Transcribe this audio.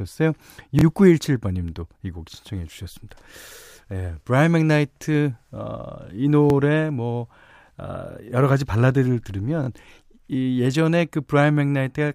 주셨어요. 6917번님도 이 곡 신청해 주셨습니다. 예, 브라이언 맥나이트 어, 이 노래 뭐 어, 여러 가지 발라드를 들으면 이 예전에 그 브라이언 맥나이트가